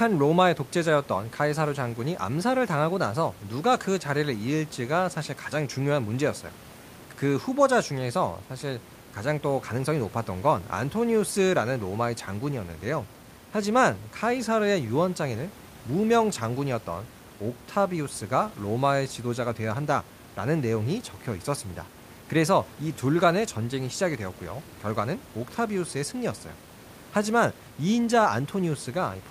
로마의 독재자였던 카이사르 장군이 암살을 당하고 나서 누가 그 자리를 이을지가 사실 가장 중요한 문제였어요. 그 후보자 중에서 사실 가장 또 가능성이 높았던 건 안토니우스라는 로마의 장군이었는데요. 하지만 카이사르의 유언장에는 무명 장군이었던 옥타비우스가 로마의 지도자가 되어야 한다라는 내용이 적혀 있었습니다. 그래서 이 둘 간의 전쟁이 시작이 되었고요. 결과는 옥타비우스의 승리였어요. 하지만 2인자 안토니우스가